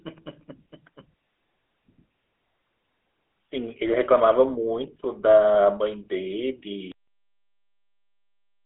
Sim, ele reclamava muito da mãe dele.